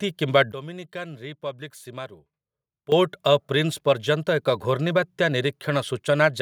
କିମ୍ବା Dominican Republic ସୀମାରୁ Port au Prince ପର୍ଯ୍ୟନ୍ତ ଏକ ଘୂର୍ଣ୍ଣିବାତ୍ୟା ନିରୀକ୍ଷଣ ସୂଚନା